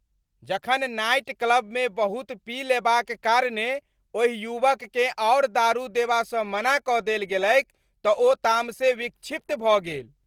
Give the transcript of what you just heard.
जखन नाइट क्लबमे बहुत पी लेबाक कारणे ओहि युवककेँ आओर दारू देबासँ मना कऽ देल गेलैक तँ ओ तामसे विक्षिप्त भऽ गेल।